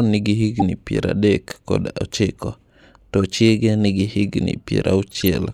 ni gi higni piero adek kod ochiko ka chiege ni gi higni piero auchiel